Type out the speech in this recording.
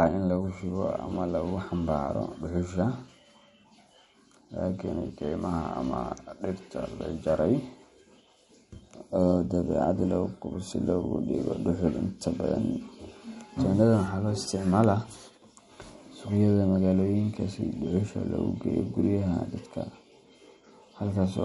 in lagu shubo ama lagu xambaaro dhuxusha laga keenay kaymaha ama dhirta la jaray oo dabadeed lagu gubo si looga dhigo dhuxul. Inta badan, jawanadan waxaa loo isticmaalaa suuqyada magaalooyinka si dhuxusha loogu geeyo guryaha dadka, halkaas